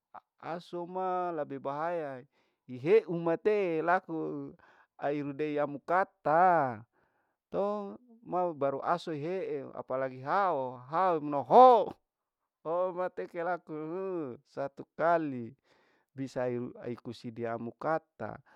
aso ma labe bahayaee iheu mate laku airudei amu kata to ma baru asu ihe eu apalagi hao, hao nohoho mateke laku hu satu kali bisa iku sidiamu kata